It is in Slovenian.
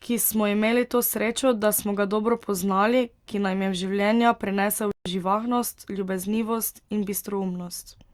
ki smo imeli to srečo, da smo ga dobro poznali, ki nam je v življenja prinesel živahnost, ljubeznivost in bistroumnost.